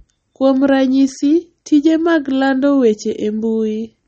Kuom ranyisi, tije mag lando weche e mbui,